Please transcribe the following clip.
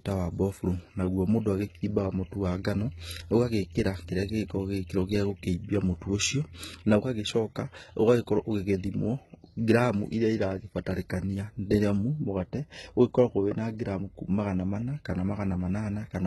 wa mbofurũ. Naguo mũndũ agĩkimbaga mũtu wa ngano, ũgagĩĩkĩra kĩrĩa gĩgĩkoragwo gĩgĩĩkĩrwo gĩa gũkĩimbia mũtu ũcio, na ũgagĩcoka ũgagĩkorwo ũgĩgĩthimwo, giramũ iria irabatarĩkania, rĩrĩa mũgate ũgĩkoragwo wĩ na ngiramu magana mana kana magana manana, kana